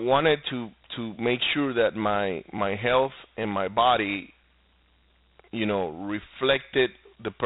wanted to to make sure that my my health and my body, you know, reflected the